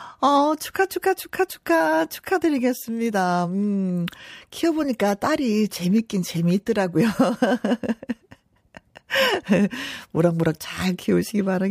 어, 축하, 축하, 축하, 축하, 축하드리겠습니다. 음, 키워보니까 딸이 재밌긴 재미있더라고요. 모락모락 잘 키우시기